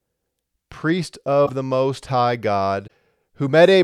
priest of the Most High God, who met